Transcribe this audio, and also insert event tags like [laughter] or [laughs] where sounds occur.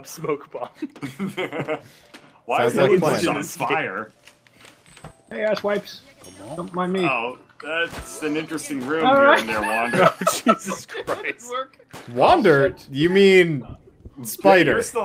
smoke bomb. Why Sounds is that like on fire? Hey, ass wipes. Don't mind me. Oh, that's an interesting room All here right. there, [laughs] Wander. [laughs] oh, Jesus [laughs] Christ. Wander? You mean Spider. You're still